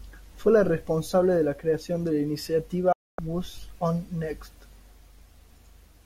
Fue la responsable de la creación de la iniciativa "Who's On Next?